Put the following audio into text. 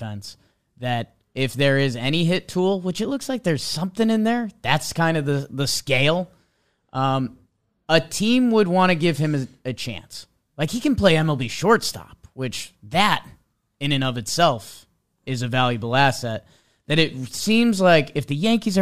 defense. That if there is any hit tool, which it looks like there's something in there, that's kind of the the scale. Um, a team would want to give him a, a chance. Like he can play MLB shortstop, which that in and of itself is a valuable asset. That it seems like if the Yankees are